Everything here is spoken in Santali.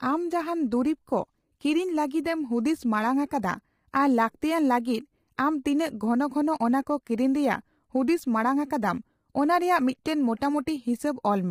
ᱟᱢ ᱡᱟᱦᱟᱱ ᱫᱩᱨᱤᱵ ᱠᱚ ᱠᱤᱨᱤᱧ ᱞᱟᱹᱜᱤᱫᱮᱢ ᱦᱩᱫᱤᱥ ᱢᱟᱬᱟᱝ ᱟᱠᱟᱫᱟ ᱟᱨ ᱞᱟᱠᱛᱤᱭᱟᱱ ᱞᱟᱹᱜᱤᱫ, ᱟᱢ ᱛᱤᱱᱟᱹᱜ ᱜᱷᱚᱱᱚ ᱜᱷᱚᱱᱚ ᱚᱱᱟᱠᱚ ᱠᱤᱨᱤᱧ ᱨᱮᱭᱟᱜ ᱦᱩᱫᱤᱥ ᱢᱟᱬᱟᱝ ᱟᱠᱟᱫᱟᱢ ᱚᱱᱟ ᱨᱮᱭᱟᱜ ᱢᱤᱫᱴᱟᱝ ᱢᱚᱴᱟᱢᱩᱴᱤ ᱦᱤᱥᱟᱹᱵ ᱚᱞ